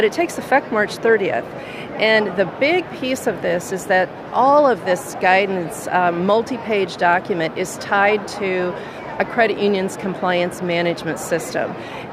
it takes effect March 30th. And the big piece of this is that all of this guidance, um, multi page document, is tied to a credit union's compliance management system.